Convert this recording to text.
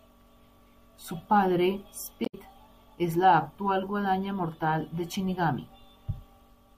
Su padre, Spirit, es la actual Guadaña Mortal de Shinigami.